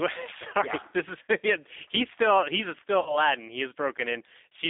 what. Sorry, yeah. this is he's still he's still Aladdin. He is broken, and she's